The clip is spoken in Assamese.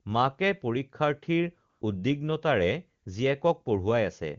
মাকে পৰীক্ষাৰ্থীৰ উদ্দিগ্নতাৰে জীয়েকক পঢ়ুৱাই আছে